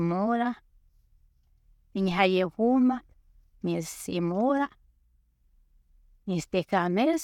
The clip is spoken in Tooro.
ninyihayo ehuuma ninzisiimuura, ninziteeka ha meeza